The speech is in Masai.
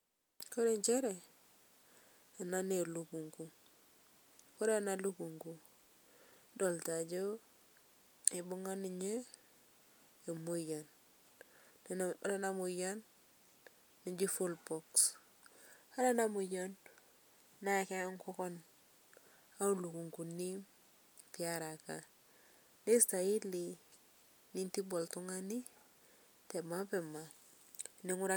oree enjere enaa naa elukung'u kildolta ajo keibung'a ninye emoyian oree enamoyian naa eji [cs[fowl pox oree enamoyian naa eyaa nkokon ooo lulung'uni tearaka neistahili nintibu oltung'ani temapema ning'uraki